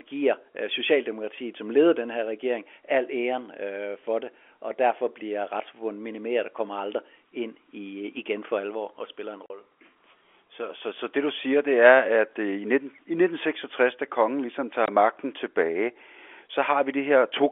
giver øh, Socialdemokratiet, som leder den her regering, al æren øh, for det, og derfor bliver Retsforbundet minimeret og kommer aldrig ind i, øh, igen for alvor og spiller en rolle. Så, så, så det du siger, det er, at øh, i, 19, i 1966, da kongen ligesom tager magten tilbage, øh, så har vi det her